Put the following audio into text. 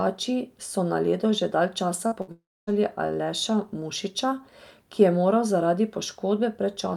navijači so na ledu že dalj časa pogrešali Aleša Mušiča, ki je moral zaradi poškodbe predčasno